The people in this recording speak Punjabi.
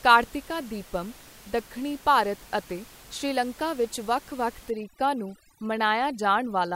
ਕਾਰਤਿਕਾ ਦੀਪਮ ਦੱਖਣੀ ਭਾਰਤ ਅਤੇ ਸ਼੍ਰੀਲੰਕਾ ਵਿੱਚ ਵੱਖ ਵੱਖ ਤਰੀਕਾਂ ਨੂੰ ਮਨਾਇਆ ਜਾਣ ਵਾਲਾ